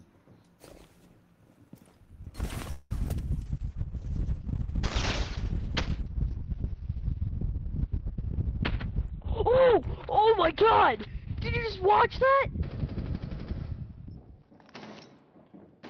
Oh! Oh my god! Did you just watch that?